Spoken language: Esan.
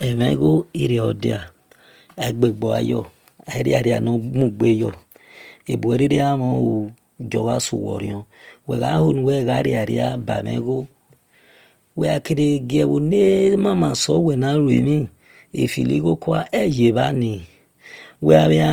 emhe gho irio dia agbey gua yor aila ria nor bugbe yor ebu wil riri gba mhon oo gio gba su wor rion wegba ria ria bambhen gho wel ghu kere dagho ebho ne mama sowel ba luemhi efili gho kua eye bhani wel gba